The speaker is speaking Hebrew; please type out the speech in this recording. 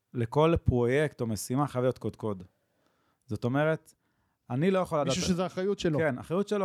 לכל פרויקט או משימה חייב להיות קודקוד. זאת אומרת, אני לא יכול לדעת... מישהו שזה אחריות שלו. כן, אחריות שלו.